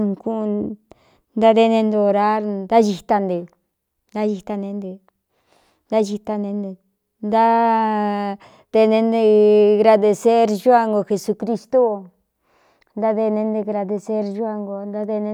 ñukúu ntáde ne nto ora áiánnáiá ne nɨnáitá ne nɨ ntáde ne negradeser cú a ngo jesūcristu o ntáde ne ntegradeser ñú a ngo ntáde ne